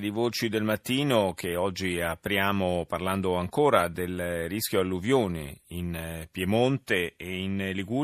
di Voci del Mattino che oggi apriamo parlando ancora del rischio alluvione in eh, Piemonte e in Liguria.